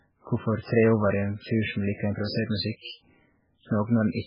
Hvorfor tre over i en fyr som liker improvisert musikk noe når han